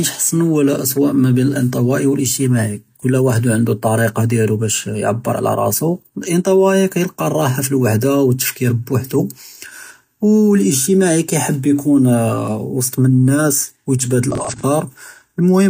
חַסַּן מִן מַבֵּין אֶלְאִנְטַוַאִי וְאֶלְאִגְתִצָאדִי, כֻּּל וַחַד עַנְדּוּ תַּרִיקַה דִּיַאלוּ יְעַבֵּר עַל רַאסוּ. אֶלְאִנְטַוַאִי כֵּילְקַא אֶלְרָּחַה פִּי אֶלְוַחְדָה וְאֶלְתַּעְבִּיר בּוְחְדּו, וְאֶלְאִגְתִצָאדִי כֵּיַחַב יְקוּן וְסְט מִן אֶלְנַּאס וְתַבַּדֻּל אֶלְאַפְקַאר. אֶלְמֻהִימּ